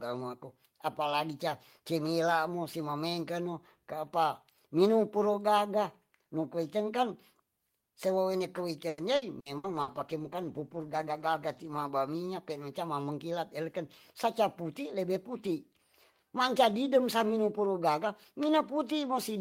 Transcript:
mu'ako apalagi cah cenilamo simamengkenno ka'pa minupurogaga nokoitong gam sewowene koiten deim memang mapake mokan pupur gagah ti'ma baminya peno cam mangkilat elekan saca pu'ti lebe pu'ti mangjadi demsaminupuru gaga ni'na pu'ti